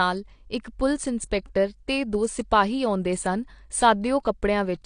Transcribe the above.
ਨਾਲ ਇਕ ਪੁਲਸ-ਇੰਸਪੈਕਟਰ ਤੇ ਦੋ ਸਿਪਾਹੀ ਆਉਂਦੇਸਨ - ਸਾਦੇ ਕਪੜਿਆਂ ਵਿਚ.